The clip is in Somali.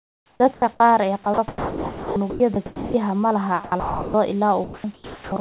Dadka qaar ee qaba kansarka unugyada kelyaha ma laha calaamado ilaa uu kansarku